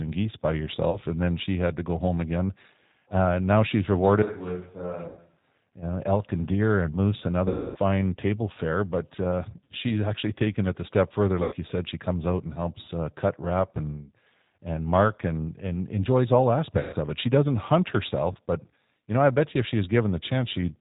and geese by yourself, and then she had to go home again. Uh, now she's rewarded with. Uh, uh, elk and deer and moose and other fine table fare. But uh, she's actually taken it the step further. Like you said, she comes out and helps uh, cut, wrap, and and mark and and enjoys all aspects of it. She doesn't hunt herself, but you know, I bet you if she is given the chance, she,